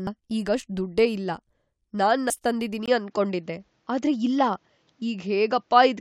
ನನ್ಹತ್ರ ಈಗ ಅಷ್ಟ್ ದುಡ್ಡೇ ಇಲ್ಲ‌, ನಾನ್ ಪರ್ಸ್ ತಂದಿದೀನಿ ಅನ್ಕೊಂಡಿದ್ದೆ. ಆದ್ರೆ ಇಲ್ಲ.. ಈಗ್‌ ಹೇಗಪ್ಪ